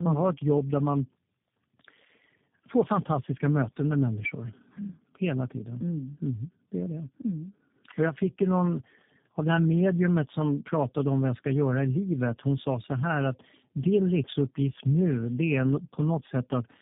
man mm. har ett jobb där man får fantastiska möten med människor. Mm. Hela tiden. Mm. Mm det är det. Mm. Och jag fick ju någon av det här mediumet som pratade om vad jag ska göra i livet. Hon sa så här att din livsuppgift nu, det är på något sätt att